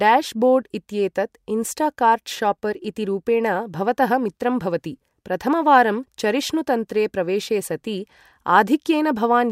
dashboard इत्येतत् Instacart shopper इति रूपेण भवतः मित्रं भवति, प्रथमवारं चरिष्णुतन्त्रे प्रवेशे सति आधिक्येन भवान्